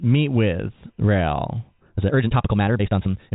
meet with Rael as an urgent topical matter based on some